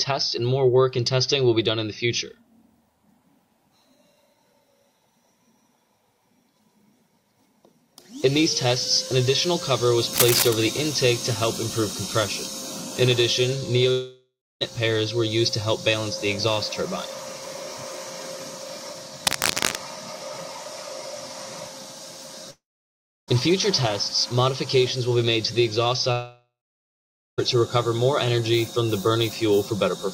test and more work and testing will be done in the future. In these tests, an additional cover was placed over the intake to help improve compression. In addition, neodymium pairs were used to help balance the exhaust turbine. In future tests, modifications will be made to the exhaust side to recover more energy from the burning fuel for better